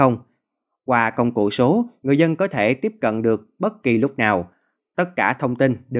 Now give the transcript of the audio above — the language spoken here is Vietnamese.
qua công cụ số, người dân có thể tiếp cận được bất kỳ lúc nào. Tất cả thông tin